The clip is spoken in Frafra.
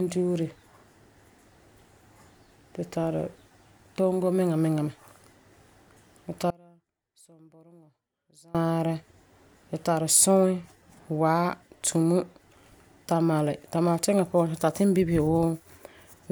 Yinduure, tu tari Tongo miŋa miŋa mɛ tara Zaarɛ. Tu tari Sur, Wa, Tumu, Tamale. Tamale tiŋa puan tu tari timbibesi wuu